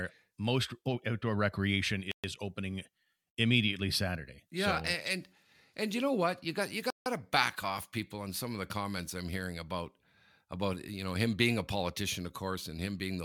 Most outdoor recreation is opening immediately Saturday. Yeah, so. and, and and you know what? You got you got to back off people on some of the comments I'm hearing about about you know him being a politician, of course, and him being the